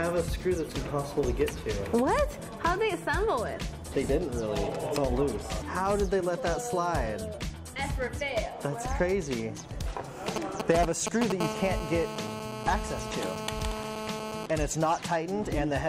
a screw that's impossible to get to. What? How'd they assemble it? They didn't really. It's all loose. How did they let that slide? Effort fail. That's crazy. They have a screw that you can't get access to. And it's not tightened and the